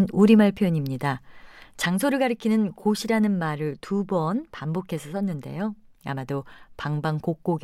우리말 표현입니다. 장소를 가리키는 곳이라는 말을 두 번 반복해서 썼는데요. 아마도